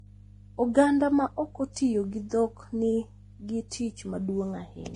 Oganda ma ok otiyo gi dhok ni nigi tich maduong’ ahinya